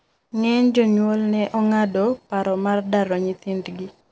ng'eny jonyuol ne ong'ado paro mar daro nyithindgi